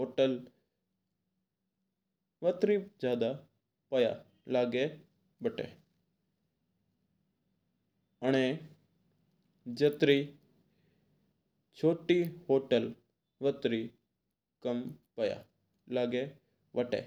होटल बातरो ज्यादा पय्यो लागे और जत्री छोटी होटल वट्टा जत्रा कम पया लगगे वता।